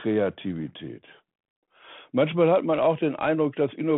Kreativität? Manchmal hat man auch den Eindruck, dass